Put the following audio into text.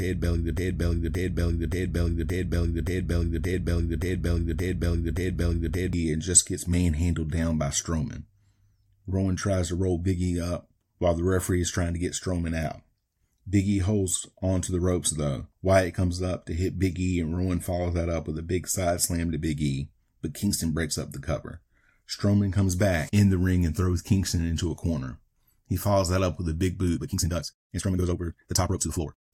Biggie and just gets manhandled down by Strowman. Rowan tries to roll Biggie up while the referee is trying to get Strowman out. Biggie holds onto the ropes though. Wyatt comes up to hit Biggie and Rowan follows that up with a big side slam to Biggie, but Kingston breaks up the cover. Strowman comes back in the ring and throws Kingston into a corner. He follows that up with a big boot, but Kingston ducks, and Strowman goes over the top rope to the floor.